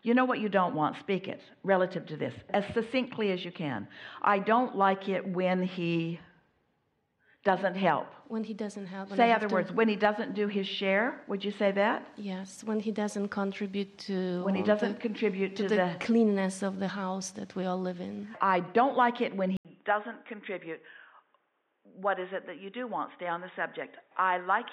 You know what you don't want? Speak it relative to this as succinctly as you can. I don't like it when he doesn't help. When he doesn't help. Say other words. When he doesn't do his share, would you say that? Yes, when he doesn't contribute to. When he doesn't the, contribute to, to the, the, cleanness of the house that we all live in. I don't like it when he doesn't contribute. What is it that you do want? Stay on the subject. I like